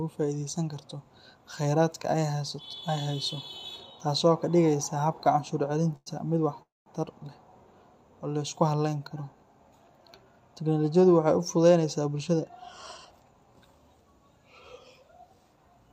uga faa'iidaysan karto khayraadka ay hayso, taasoo ka dhigaysa habka canshuur celinta mid waxtar leh oo la isku halleyn karo. Teknolojiyaddu waxay u fududeysaa bulshada